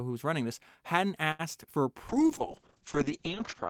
who's running this, hadn't asked for approval for the AMPED